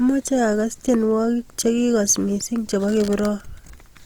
Amache agas tyenwogik chegigos missing chebo kiprop